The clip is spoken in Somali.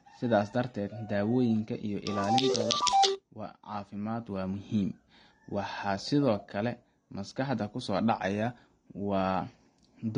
Sidaas darteed, daawayntooda iyo ilaalintooda caafimaad waa muhiim. Waxaa sidoo kale maskaxda ku soo dhacaya